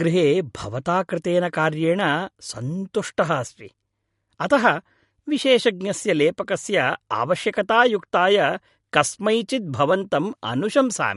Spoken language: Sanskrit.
गृहे भवता कृतेन कार्येण सन्तुष्टः अस्मि, अतः विशेषज्ञस्य लेपकस्य आवश्यकतायुक्ताय कस्मैचित् भवन्तम् अनुशंसामि।